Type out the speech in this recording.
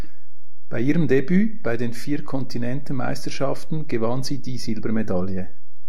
Bei ihrem Debüt bei den Vier-Kontinente-Meisterschaften gewannen sie die Silbermedaille.